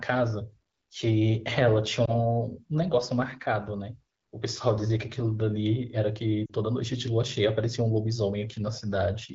casa que ela tinha um um negócio marcado, né? O pessoal dizia que aquilo dali era que toda noite de lua cheia aparecia um lobisomem aqui na cidade